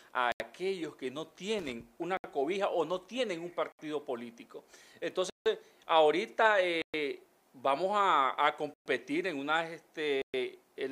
a aquellos que no tienen una cobija o no tienen un partido político. Entonces, ahorita eh, vamos a, competir en unas este,